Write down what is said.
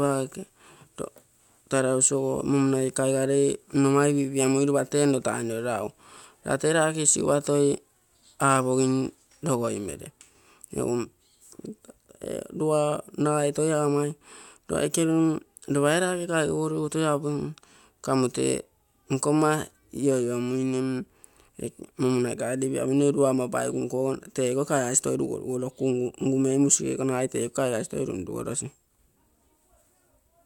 Tarausi ogo momunai kaigare nno ama in ipiamui ropate nnotainoro ragu ropate raake isigupa toi apaogim logame. Egu nagai toi amai lo aike mm lopa ee raake kaigeguoru toi apogim kamo tee nkomma in-iomuine mm momunai kaigarei ama inipiamuine lua ama paigunko tee iko kaaigasi toi rigumei musigego nagai tee iko kaigasi toi runrugorosi.